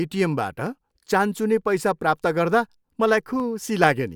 एटिएमबाट चानचुने पैसा प्राप्त गर्दा मलाई खुसी लाग्यो नि।